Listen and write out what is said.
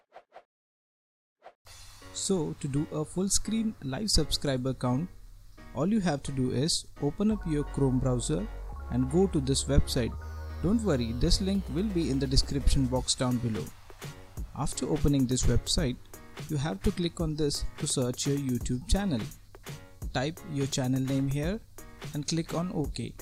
So to do a full screen live subscriber count, all you have to do is open up your Chrome browser and go to this website. Don't worry, this link will be in the description box down below. After opening this website, you have to click on this to search your YouTube channel. Type your channel name here and click on OK.